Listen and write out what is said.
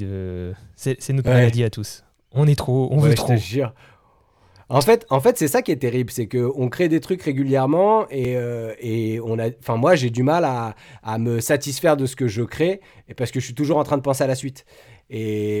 de. C'est notre maladie à tous. On est trop, on veut trop. Je te jure. En fait, en fait c'est ça qui est terrible, c'est qu'on crée des trucs régulièrement et, euh, et on a, enfin moi j'ai du mal à, me satisfaire de ce que je crée parce que je suis toujours en train de penser à la suite. Et